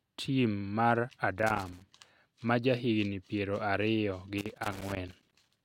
tim mar Adam, ma jahigni piero ariyo gi ang'wen